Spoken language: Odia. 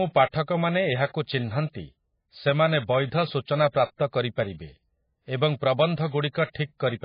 ପାଠକମାନେ ଏହାକୁ ଚିହ୍ନନ୍ତି ସେମାନେ ବୈଧ ସୂଚନା ପ୍ରାପ୍ତ କରିପାରିବେ ଏବଂ ପ୍ରବନ୍ଧଗୁଡ଼ିକ ଠିକ୍